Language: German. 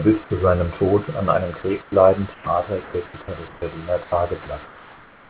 bis zu seinem Tod an einem Krebsleiden Theaterkritiker des Berliner Tageblatts.